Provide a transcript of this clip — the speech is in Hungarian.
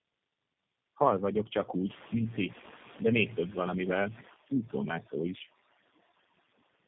Hal vagyok csakúgy, mint ti, de még több valamivel: csúszómászó is.